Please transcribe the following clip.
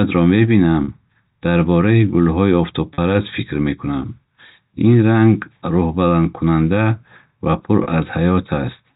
зардро мебинам, дар бораи гулҳои офтобпараст фикр мекунам. Ин ранг рӯҳбаландкунанда ва пур аз ҳаёт аст.